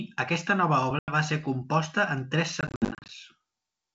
aquesta nova obra va ser composta en tres setmanes.